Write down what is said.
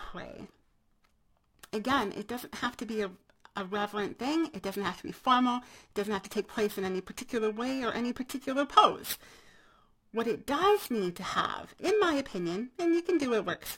pray, again, it doesn't have to be a, a reverent thing, it doesn't have to be formal, it doesn't have to take place in any particular way or any particular pose. What it does need to have, in my opinion, and you can do what works